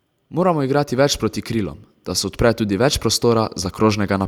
Moramo igrati več proti krilom, da se odpre tudi več prostora za krožnega